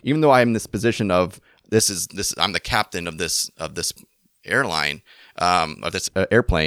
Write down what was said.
even though i'm in this position of this is this I'm the captain of this of this airline um, of this uh, airplane.